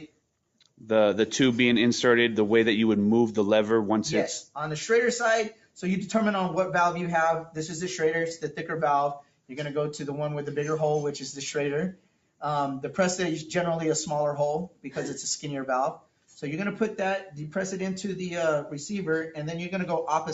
the the tube being inserted, the way that you would move the lever once yes. it's... Yes, on the Schrader side, so you determine on what valve you have. This is the Schrader, it's the thicker valve. You're going to go to the one with the bigger hole, which is the Schrader. Um, the Presta is generally a smaller hole because it's a skinnier valve. So you're going to put that, you press it into the uh, receiver, and then you're going to go opposite